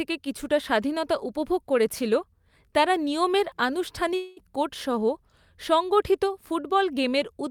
থেকে কিছুটা স্বাধীনতা উপভোগ করেছিল, তারা নিয়মের আনুষ্ঠানিক কোড সহ সংগঠিত ফুটবল গেমের